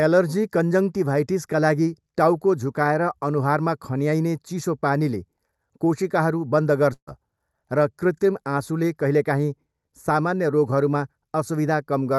allergy कन्जन्क्टिभाइटिसका लागि, टाउको झुकाएर अनुहारमा खन्याइने चिसो पानीले केशिकाहरू बन्द गर्छ र कृत्रिम आँसुले कहिलेकाहीँ सामान्य रोगहरूमा असुविधा कम